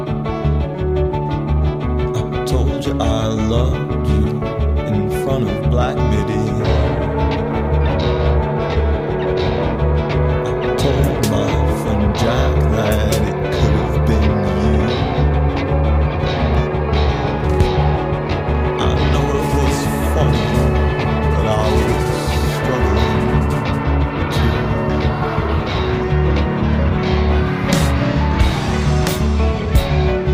I told you I loved you in front of black Midi. I told my friend Jack that.